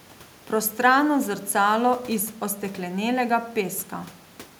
Prostrano zrcalo iz osteklenelega peska.